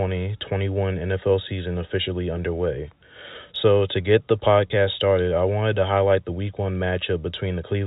21 NFL season officially underway. So, to get the podcast started, I wanted to highlight the week one matchup between the Cleveland